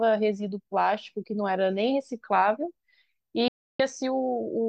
resíduo plástico que não era nem reciclável e se o, o-